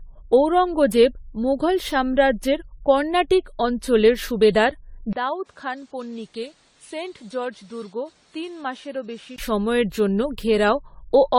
ঔরঙ্গজেব মুঘল সাম্রাজ্যের কর্ণাটিক অঞ্চলের সুবেদার দাউদ খান পন্নীকে সেন্ট জর্জ দুর্গ তিন মাসেরও বেশি সময়ের জন্য ঘেরাও ও